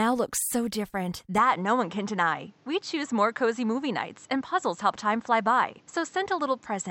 now look so different. That no one can deny. We choose more cozy movie nights, and puzzles help time fly by. So send a little present,